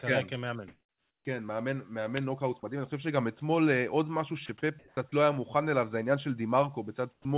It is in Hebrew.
כן. כמאמן. כן, מאמן, מאמן נוקאוט מדהים, אני חושב שגם אתמול אה, עוד משהו שפפ קצת לא היה מוכן אליו, זה העניין של דימרקו בצד שמאל,